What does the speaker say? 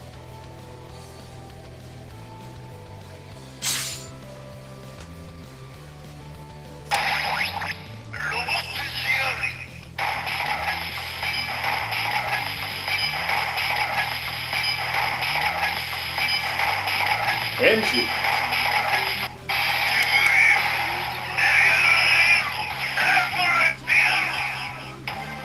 Empty.